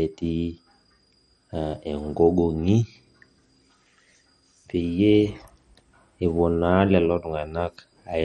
metii egogong'i, peyie epuo naa lelo tung'anak